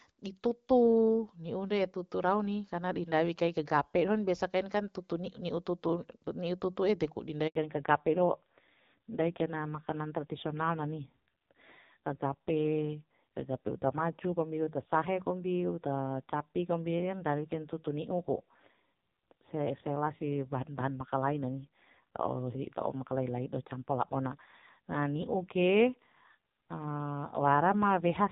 Di tutu ni'un re tutu rau ni karna di ndawi kai kagape dohon biasa kain kan tutu ni ni'u tutu niu tut ede ku di ndawi kain kagape doho ndai kaina makanan tradisional na ni kagape kagepa uta maju kombi uta sahe kombi uta capi kombi ndawi kain tutu ni'u ku selasi sih bahan bahan ma kalai na ni makalai lai doho campo labo na na ni'u ke wara ma reha